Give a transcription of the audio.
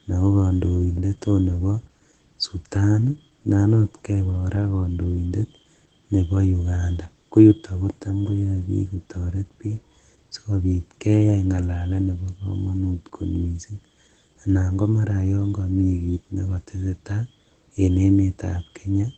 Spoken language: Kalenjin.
anan ko kondoindet ot nebo Sudan ii, anan ot kebee koraa kondoindet nebo Uganda koyuto kotam koyoe bik kotoret bik sikobit keyai ngalalet nebo komonut kot missing' anan komaran mi kit nekotesetaa en emetab Kenya